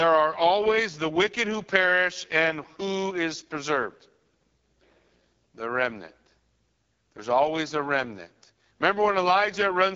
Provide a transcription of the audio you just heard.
are always the wicked who perish and who is preserved? The remnant. There's always a remnant. Remember when Elijah runs